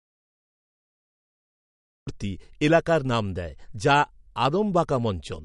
নিকটবর্তী এলাকার নাম দেয়, যা আদমবাকাম অঞ্চল।